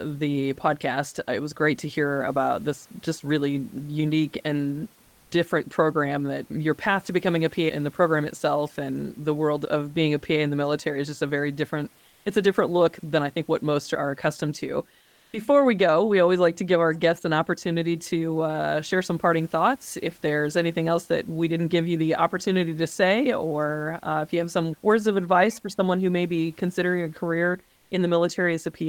the podcast. Uh, it was great to hear about this just really unique and different program that your path to becoming a PA in the program itself and the world of being a PA in the military is just a very different it's a different look than I think what most are accustomed to. Before we go, we always like to give our guests an opportunity to uh, share some parting thoughts. If there's anything else that we didn't give you the opportunity to say, or uh, if you have some words of advice for someone who may be considering a career in the military as a PA,